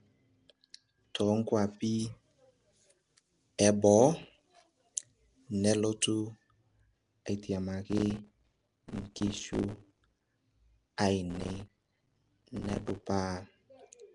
too nkuapi eboo nelotu atiamaki inkishu ainei nebulaa